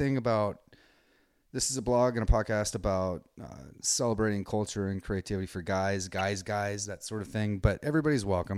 about this is a blog and a podcast about uh, celebrating culture and creativity for guys, guys, guys, that sort of thing. But everybody's welcome.